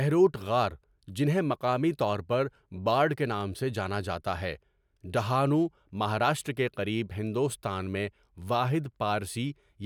بہروٹ غار، جنہیں مقامی طور پر بارڈ کے نام سے جانا جاتا ہے، ڈہانو، مہاراشٹرا کے قریب، ہندوستان میں واحد پارسی